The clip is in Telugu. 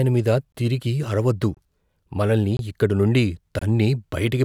మీద తిరిగి అరవద్దు.మనల్ని ఇక్కడి నుండి తన్ని బయటికి